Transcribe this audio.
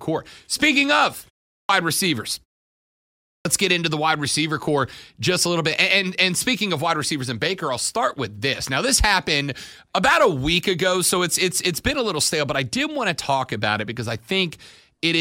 core. Speaking of wide receivers, Let's get into the wide receiver core just a little bit. And and speaking of wide receivers and Baker, I'll start with this. Now this happened about a week ago, so it's it's it's been a little stale, but I did want to talk about it because I think it